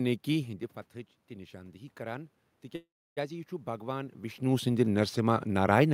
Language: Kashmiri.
نیکی ہندِ فتحٕچ تہِ نشاندہی کران، تِکیازِ یہ چھُ بھگوان وشنو سٕندِ نرسمہا نارائنا